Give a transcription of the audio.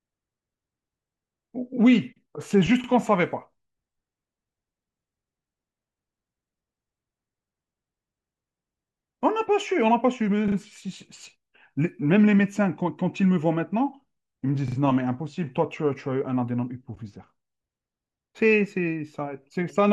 Oui, c'est juste qu'on ne savait pas. On n'a pas su, on n'a pas su. Mais si- si- si- les- Même les médecins, quand, quand ils me voient maintenant, ils me disent, non, mais impossible, toi, tu as, tu as eu un adénome hypophysaire. C'est, c'est, ça, c'est- ça n'a